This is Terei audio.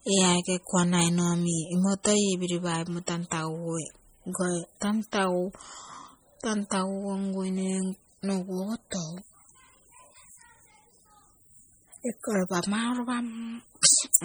e aike kuanaino omi imoto ipiri paipumo tantagugon guine. iko lopa mau lopa